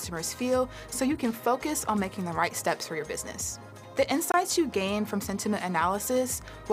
customers feel so you can focus on making the right steps for your business. The insights you gain from sentiment analysis